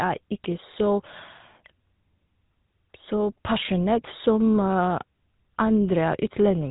er ikke så så pasjonert som andre utlendinger.